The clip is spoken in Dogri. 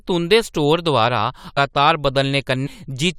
तुंʼदे स्टोरै द्वारा लगातार बदलने कन्नै